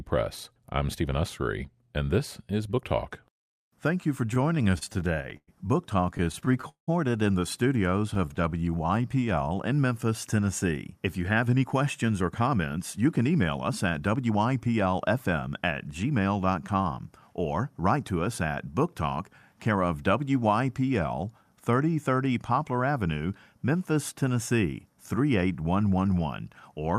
Press. I'm Stephen Usry, and this is Book Talk. Thank you for joining us today. Book Talk is recorded in the studios of WYPL in Memphis, Tennessee. If you have any questions or comments, you can email us at WYPLFM at gmail.com or write to us at Book Talk, care of WYPL, 3030 Poplar Avenue, Memphis, Tennessee. 38111 or